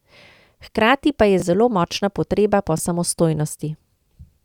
Hkrati pa je zelo močna potreba po samostojnosti.